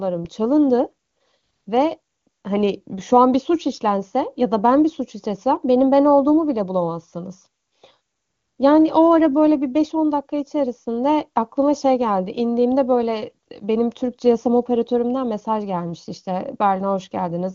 çalındı ve hani şu an bir suç işlense ya da ben bir suç işlesem benim ben olduğumu bile bulamazsınız. Yani o ara böyle bir 5-10 dakika içerisinde aklıma şey geldi. İndiğimde böyle benim Türk GSM operatörümden mesaj gelmişti işte Berlin'e hoş geldiniz.